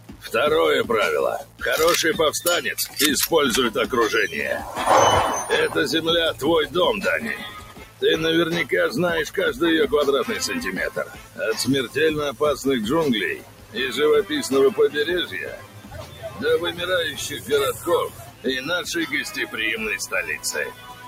Второе правило. Хороший повстанец использует окружение. Эта земля твой дом, Дани. Ты наверняка знаешь каждый ее квадратный сантиметр. От смертельно опасных джунглей и живописного побережья до вымирающих городков и нашей гостеприимной столицы.